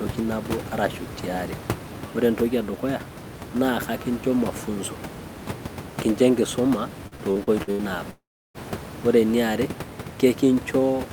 nabo arashu tiare. Ore entoki edukuya, naa kekinjo mafunzo. Kincho enkisuma tonkoitoi napaasha. Ore eniare, kekinjo